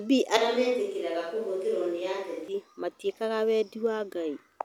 arĩa metĩkĩra kũhũthĩrwo nĩ ateti matĩikaga wendi wa Ngai